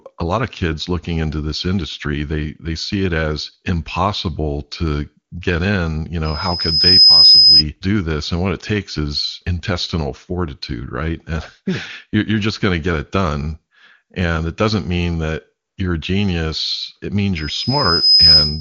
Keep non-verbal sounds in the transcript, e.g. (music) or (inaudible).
a lot of kids looking into this industry they they see it as impossible to get in, you know, how could they possibly do this? And what it takes is intestinal fortitude, right? (laughs) Hmm. you're just going to get it done. And it doesn't mean that you're a genius. It means you're smart and